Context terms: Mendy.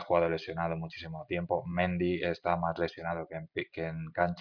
jugado lesionado muchísimo tiempo, Mendy está más lesionado que en, pi- que en cancha,